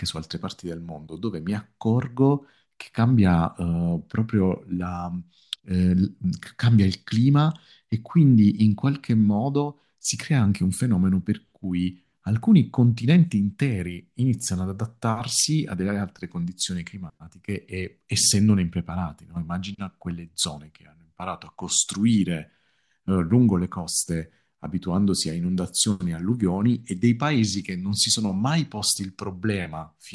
su altre parti del mondo, dove mi accorgo che cambia eh, proprio la, eh, l- cambia il clima e quindi in qualche modo si crea anche un fenomeno per cui alcuni continenti interi iniziano ad adattarsi a delle altre condizioni climatiche e essendone impreparati, no? Immagina quelle zone che hanno imparato a costruire eh, lungo le coste, abituandosi a inondazioni e alluvioni, e dei paesi che non si sono mai posti il problema